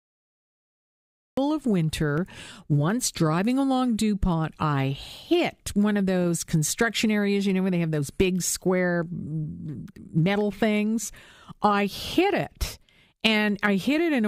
middle of winter, once driving along DuPont, I hit one of those construction areas, you know, where they have those big square metal things. I hit it. And I hit it in a